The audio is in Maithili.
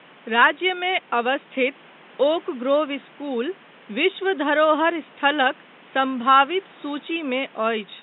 राज्यमे अवस्थित ओक ग्रोव इस्कूल विश्व धरोहर स्थलक सम्भावित सूचीमे अछि।